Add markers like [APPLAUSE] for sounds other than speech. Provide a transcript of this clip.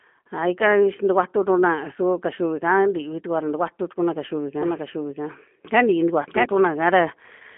a ika xi tukuatu tukuna su kaxiuvi'ka ntivi tukua ra tukutu tukuna kaxiuvi'ka. [NOISE] ta ntii tukuatu tukuna ika ra,